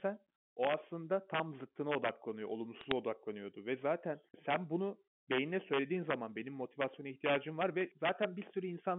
o aslında tam zıttına odaklanıyor, olumsuz odaklanıyordu ve zaten sen bunu beynine söylediğin zaman benim motivasyona ihtiyacım var ve zaten bir sürü insanlar